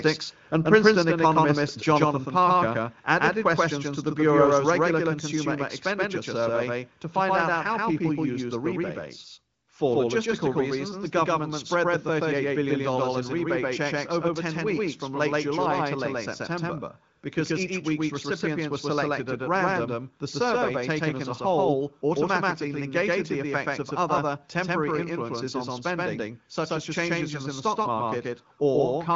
and Princeton economist Jonathan Parker added questions to the Bureau's regular consumer expenditure survey to find out how people used the rebates. For logistical reasons, the government spread the $38 billion in rebate checks over 10 weeks from late July to late September. Because each week's recipients were selected at random, the survey, taken as a whole, automatically negated the effects of other temporary influences on spending, such as changes in the stock market or